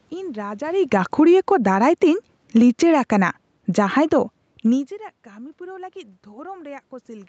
ᱤᱧ ᱨᱟᱡᱽ ᱟᱹᱨᱤ ᱜᱟᱹᱠᱷᱩᱲᱤᱭᱟᱹ ᱠᱚ ᱫᱟᱨᱟᱭᱛᱮᱧ ᱞᱤᱪᱟᱹᱲ ᱟᱠᱟᱱᱟ ᱡᱟᱦᱟᱸᱭᱫᱚ ᱱᱤᱡᱮᱨᱟᱜ ᱠᱟᱹᱢᱤᱯᱩᱨᱟᱹᱣ ᱞᱟᱹᱜᱤᱫ ᱫᱷᱚᱨᱚᱢ ᱨᱮᱭᱟᱜ ᱠᱚ ᱥᱤᱞᱜᱟᱹᱣᱟ